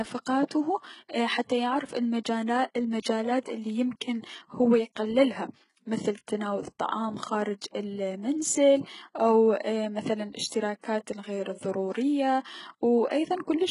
نفقاته حتى يعرف المجالا_المجالات الي يمكن هو يقللها مثل تناول الطعام خارج المنزل، الأشتراكات الغير ضرورية، و ايضا كلش